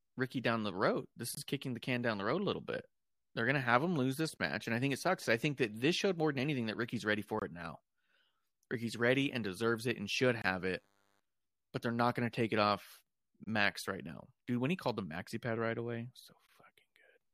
Ricky down the road. This is kicking the can down the road a little bit. They're going to have him lose this match, and I think it sucks. I think that this showed more than anything that Ricky's ready for it now. Ricky's ready and deserves it and should have it, but they're not going to take it off Max right now, dude. When he called the maxi pad right away, so fucking good.